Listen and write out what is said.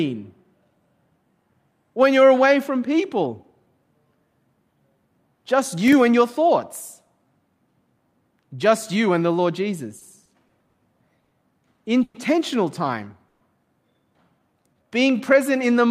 when you're away from people. Just you and your thoughts. Just you and the Lord Jesus. Intentional time. Being present in the